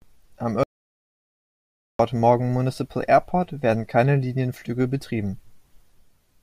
Am "Fort Morgan Municipal Airport", werden keine Linienflüge betrieben.